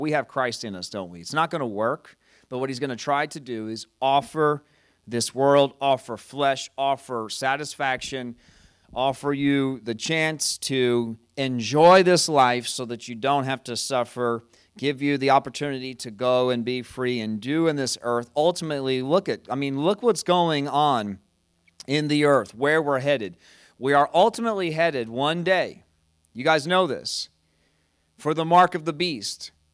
We have Christ in us, don't we? It's not going to work. But what he's going to try to do is offer this world, offer flesh, offer satisfaction, offer you the chance to enjoy this life so that you don't have to suffer, give you the opportunity to go and be free and do in this earth. Ultimately, look at, I mean, look what's going on in the earth, where we're headed. We are ultimately headed one day you guys know this. For the mark of the beast,